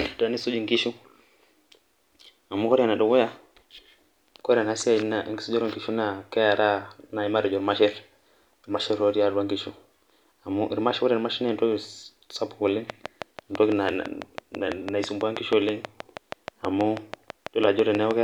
tenisuj nkishu, amu ore ene dukuya ore ena siai enkisujata oo nkishu naa keraa naai matejo ilmasher, ilmasher lotii atua nkishu, amu ore ilmasher, naa entoki sapuk oleng entoki naisumbua nkishu, oleng amu ore teneeku